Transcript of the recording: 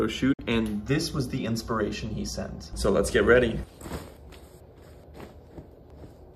shoot, and this was the inspiration he sent. So let's get ready.